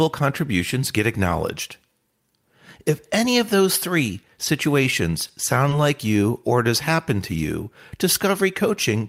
contributions get acknowledged. If any of those three situations sound like you or does has happened to you, discovery coaching